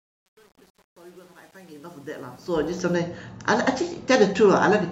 sometimes I don't want to hear short story because I find enough of that lah so I just sometimes I actually tell the truth ah I like